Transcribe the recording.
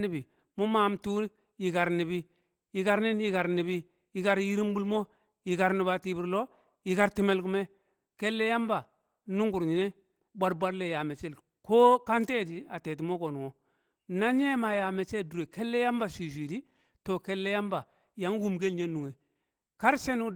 nibi, mu mamtu yikar ni̱bi̱, yikar nin yikar nibim yikar yirum bulmo̱, yikar nuba tibir loo, yikar timel kumo kelle yamba nnungur nyi̱ne̱ bwad bwad le ya meccel ko ka nte di a te̱ti̱mo̱ ko nungo na nye maa ya me̱cce̱ a dure kelle yamba shwi shwi di to, kelle yamba yang wu̱m kel nye̱ nungke, kar shenu